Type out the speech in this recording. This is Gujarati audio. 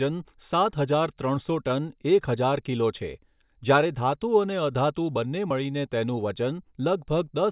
વજન સાત હજાર ત્રણસો ટન એક હજાર કિલો છે, જ્યારે ધાતુ અને અધાતુ બન્ને મળીને તેનું વજન લગભગ